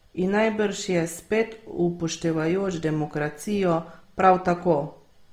In najbrž je, spet upoštevajoč demokracijo, prav tako.